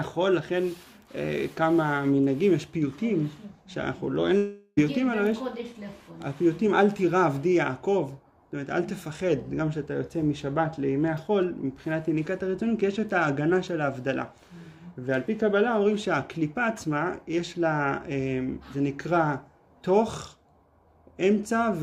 החול, לכן אה, כמה מנהגים, יש פיוטים, שאנחנו לא, אין הפיוטים, אבל יש... הפיוטים אל תירא עבדי יעקב. זאת אומרת, אל תפחד, גם כשאתה יוצא משבת לימי החול, מבחינת יניקת הרצונים, כי יש את ההגנה של ההבדלה. ועל פי קבלה אומרים שהקליפה עצמה יש לה, אה, זה נקרא תוך, אמצע